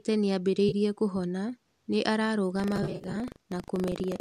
nĩambĩrĩirie kũhona, nĩ ararũgama wega na kũmeria